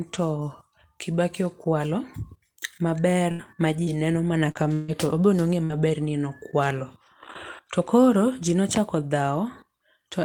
to Kibaki okwalo, maber ma ji neno mana kamae to enbe ne ong'eyo mana maber ni no kwalo. To koro, ji nochako dhao, to